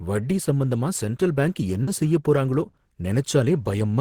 வட்டி சம்பந்தமா central bank என்ன செய்யப் போறாங்களோ நெனச்சாலே பயமா